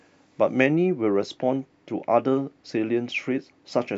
but many will respond to other salient traits such as